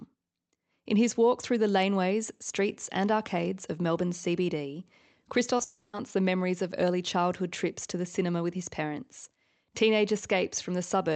In his walk through the laneways, streets, and arcades of Melbourne's CBD, Christos recounts the memories of early childhood trips to the cinema with his parents, teenage escapes from the suburbs